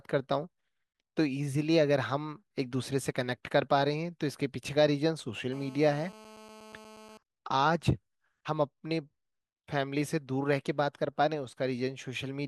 करता हूँ तो इजीली अगर हम एक दूसरे से कनेक्ट कर पा रहे हैं तो इसके पीछे का रीजन सोशल मीडिया है आज हम अपने फैमिली से दूर रह के बात कर पा रहे हैं उसका रीजन सोशल